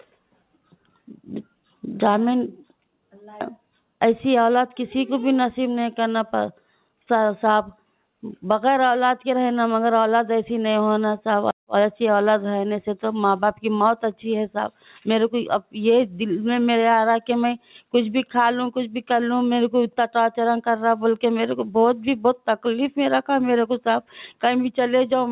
जामिन ऐसी औलाद किसी को भी नसीब नहीं करना पा साहब बग़ैर औलाद के रहना मगर औलाद ऐसी नहीं होना साहब और ऐसी औलाद रहने से तो माँ बाप की मौत अच्छी है साहब मेरे को अब ये दिल में मेरे आ रहा कि मैं कुछ भी खा लूँ कुछ भी कर लूँ मेरे को इतना टॉर्चर कर रहा बोल के मेरे को बहुत भी बहुत तकलीफ़ में रखा मेरे को साहब कहीं भी चले जाओ